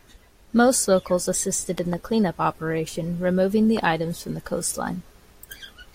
Most locals assisted in the clean-up operation, removing the items from the coastline.